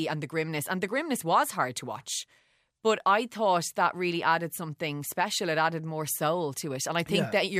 and the grimness. And the grimness was hard to watch. But I thought that really added something special. It added more soul to it, and I think yeah. that